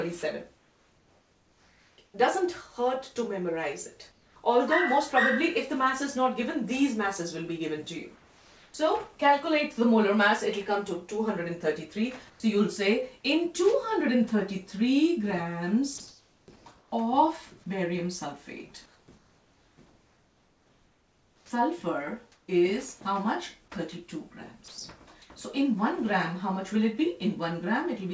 137. It doesn't hurt to memorize it. Although most probably if the mass is not given, these masses will be given to you. So calculate the molar mass, it will come to 233. So you'll say in 233 grams of barium sulfate, sulfur is how much? 32 grams. So in 1 gram, how much will it be? In 1 gram, it will be